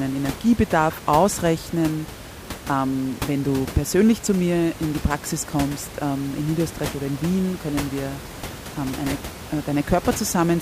Energiebedarf ausrechnen. Ähm, wenn du persönlich zu mir in die Praxis kommst, ähm, in Niederösterreich oder in Wien, können wir ähm, eine, äh, deine Körperzusammensetzung